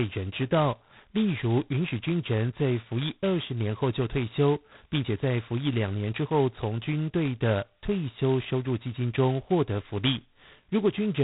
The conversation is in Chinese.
人知道，例如允许军人在服役二十年后就退休，并且在服役两年之后从军队的退休收入基金中获得福利。如果军